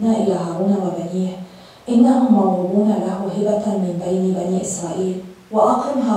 إلى هارون وبنيه إنهم موهوبون له هبة من بين بني إسرائيل وأقم